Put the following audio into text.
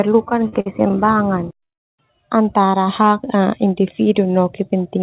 Memerlukan keseimbangan antara hak individu no kepentingan